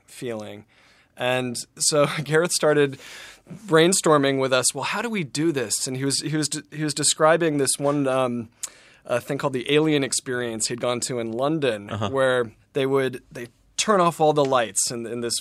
feeling and so gareth started brainstorming with us well how do we do this and he was he was he was describing this one um, a thing called the Alien Experience he'd gone to in London, uh-huh. where they would they turn off all the lights in, in this